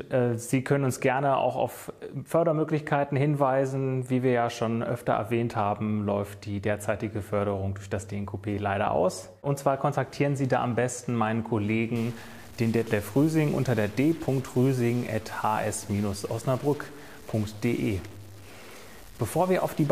äh, Sie können uns gerne auch auf Fördermöglichkeiten hinweisen. Wie wir ja schon öfter erwähnt haben, läuft die derzeitige Förderung durch das DNKP leider aus. Und zwar kontaktieren Sie da am besten meinen Kollegen, den Detlef Rüsing, unter der d.rüsing.hs-osnabrück.de. Bevor wir auf die